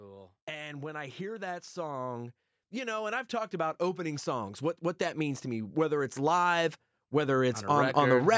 Cool. And when I hear that song, you know, and I've talked about opening songs, what, what that means to me, whether it's live, whether it's on, on, record, on the